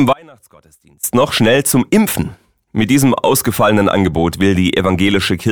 noch schnell zum Impfen. Mit diesem ausgefallenen Angebot will die evangelische